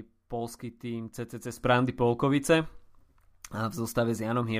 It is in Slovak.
polský tým CCC Sprandy Polkovice v zostave s Janom